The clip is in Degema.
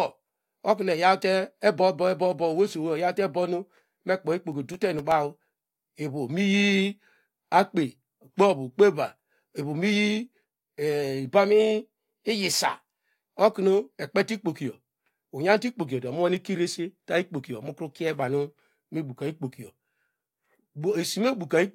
ekure eyaw ebuo ebuo owesu oyante ebuo nu ikpoki ukpe ovu akpeva ivu mi yi ibani i iyisa koknu ekpete ikpoki yo unyande ikpokiyodo mu nwane krese mukie banu me buka ikpokiyi ndo esime buka